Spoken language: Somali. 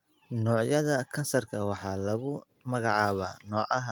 Noocyada kansarka waxaa lagu magacaabaa nooca